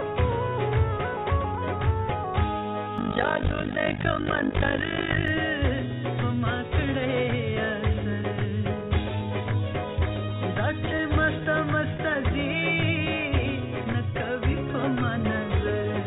جادو د کمنتر پما کړې اثر دا چې مست مست زی نکوي پما نظر